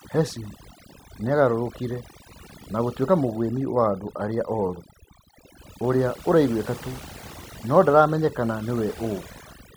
"Hessy niagarũrũkire na gũtuika mũgwimi wa andũ aria oru ũria ũraiguika tu, no ndaramenyekana niwe o."